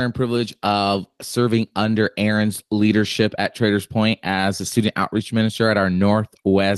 and privilege of serving under Aaron's leadership at Traders Point as a student outreach minister at our Northwest